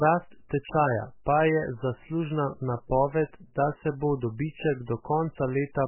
rast tečaja pa je zaslužna napoved, da se bo dobiček do konca leta